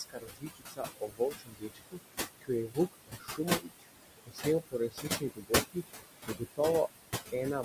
različica o volčjem dečku, ki jo je Vuk Ršumović posnel po resničnih dogodkih, je gotovo ena